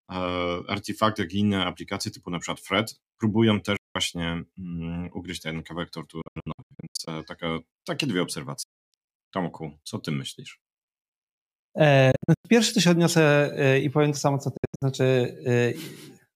e, artefakt jak i inne aplikacje typu na przykład Fred próbują też właśnie mm, ugryźć ten kawałek tortu Elonowi, więc e, taka, takie dwie obserwacje. Tomku, co ty myślisz? E, znaczy pierwszy to się odniosę i powiem to samo co ty, to znaczy